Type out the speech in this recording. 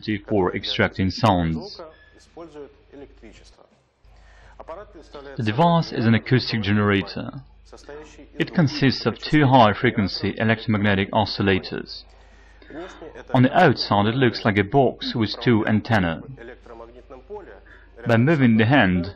for extracting sounds. The device is an acoustic generator. It consists of two high-frequency electromagnetic oscillators, on the outside it looks like a box with two antennae. By moving the hand